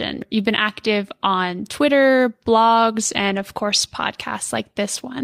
You've been active on Twitter, blogs, and of course, podcasts like this one.